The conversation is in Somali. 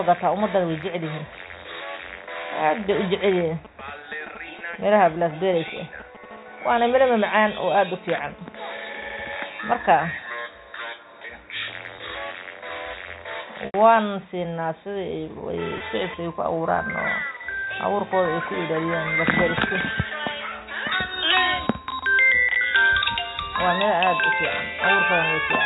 ay si joogto